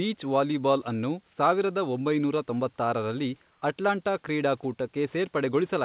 Beach ವಾಲಿಬಾಲ್ಅನ್ನು, ಸಾವಿರದ ಒಂಬೈನೂರ ತೊಂಬತ್ತಾರರಲ್ಲಿ, ಅಟ್ಲಾಂಟಾ ಕ್ರೀಡಾಕೂಟಕ್ಕೆ ಸೇರ್ಪಡೆಗೊಳಿಸಲಾಯಿತು.